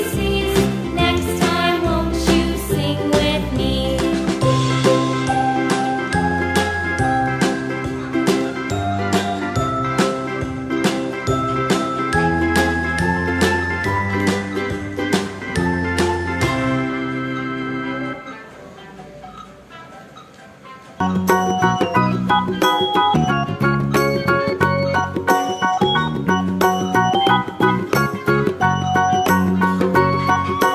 Thank you.